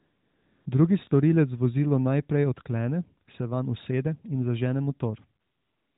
Drugi storilec vozilo najprej odklene, se vanj usede in zažene motor.